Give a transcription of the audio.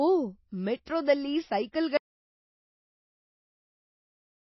ಓಹ್! ಮೆಟ್ರೋದಲ್ಲಿ ಸೈಕಲ್‌ಗಳ್ಗೆ ಇರ್ಲಿಲ್ಲ.